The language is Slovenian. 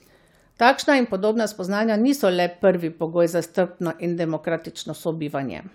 Takšna in podobna spoznanja niso le prvi pogoj za strpno in demokratično sobivanje.